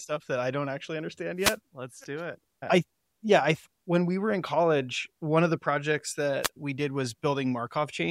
stuff that I don't actually understand yet? Let's do it. Uh, I yeah, I when we were in college, one of the projects that we did was building Markov